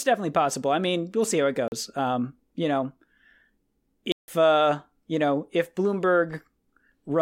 definitely possible. I mean, we'll see how it goes. Um, you know, if uh, you know, if Bloomberg